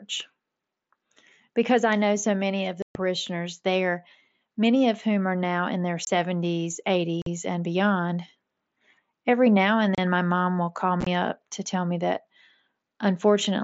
Because I know so many of the parishioners there, many of whom are now in their 70s, 80s, and beyond, every now and then my mom will call me up to tell me that unfortunately